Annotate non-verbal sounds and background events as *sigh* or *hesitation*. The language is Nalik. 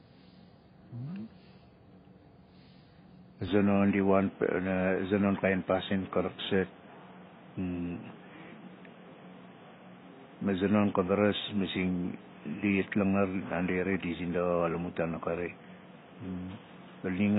a za non di a waan pana mun kaain paasin ka naksait *hesitation* ma za non varas masing ndi itlangar naandi ri di zindaxa xa la mu taan a kari ma ni anga